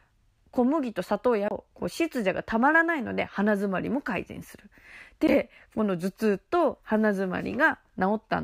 小麦と砂糖をやと、こう、湿邪がたまらないので、鼻詰まりも改善する。ってで、この頭痛と鼻詰まりが治った